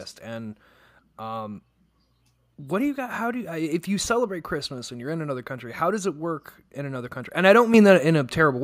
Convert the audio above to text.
And um, what do you got? How do you, if you celebrate Christmas and you're in another country, how does it work in another country? And I don't mean that in a terrible